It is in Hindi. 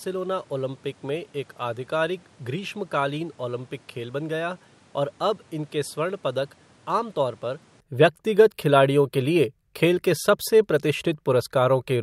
बार्सिलोना ओलंपिक में एक आधिकारिक ग्रीष्मकालीन ओलंपिक खेल बन गया और अब इनके स्वर्ण पदक आम तौर पर व्यक्तिगत खिलाड़ियों के लिए खेल के सबसे प्रतिष्ठित पुरस्कारों के